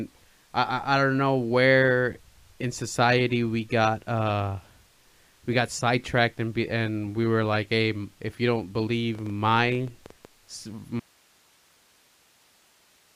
I I, I don't know where in society we got uh we got sidetracked and be, and we were like, hey, if you don't believe my my